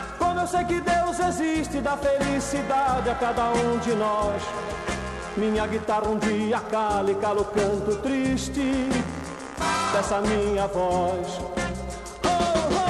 Como eu sei que Deus existe, dá felicidade a cada um de nós. Minha guitarra um dia cala e cala o canto triste dessa minha voz.